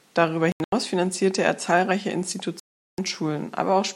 Darüber hinaus finanzierte er zahlreiche Institutionen und Schulen, aber auch